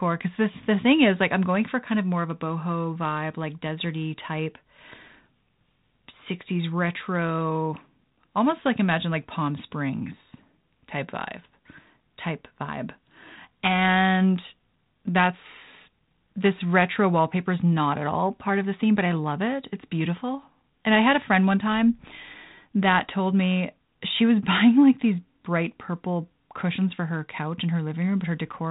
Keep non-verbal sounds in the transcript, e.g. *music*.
Because the, the thing is, like, I'm going for kind of more of a boho vibe, like deserty type, 60s retro, almost like imagine like Palm Springs type vibe, type vibe. And that's this retro wallpaper is not at all part of the theme, but I love it. It's beautiful. And I had a friend one time that told me she was *laughs* buying like these bright purple cushions for her couch in her living room, but her decor